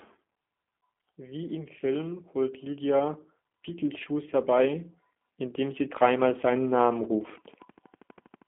Wie im Film holt Lydia Beetlejuice herbei, indem sie dreimal seinen Namen ruft.